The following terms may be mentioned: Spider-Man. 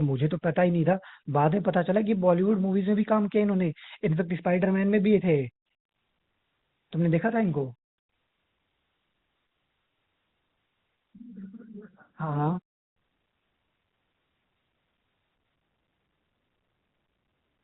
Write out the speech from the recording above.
मुझे तो पता ही नहीं था बाद में पता चला कि बॉलीवुड मूवीज में भी काम किया इन्होंने इनफेक्ट स्पाइडरमैन में भी ये थे तुमने देखा था इनको हाँ हाँ